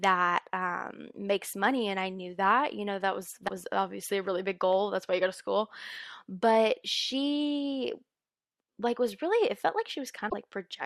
that um, makes money, and I knew that, you know, that was was obviously a really big goal. That's why you go to school. But she like was really, it felt like she was kind like